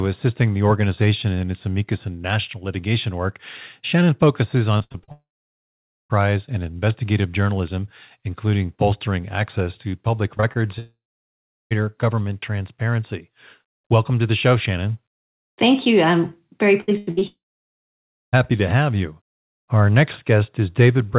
assisting the organization in its amicus and national litigation work, Shannon focuses on supporting enterprise and investigative journalism, including bolstering access to public records greater government transparency. Welcome to the show, Shannon. Thank you. I'm very pleased to be happy to have you. Our next guest is David